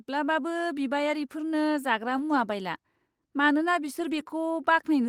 माब्लाबाबो बिबायारिफोरनो जाग्रा मुवा बायला, मानोना बिसोर बेखौ बाख्नायनो